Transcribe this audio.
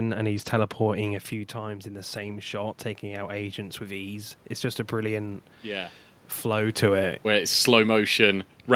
and he's teleporting a few times in the same shot, taking out agents with ease. It's just a brilliant. Yeah flow to it. Where it's slow motion,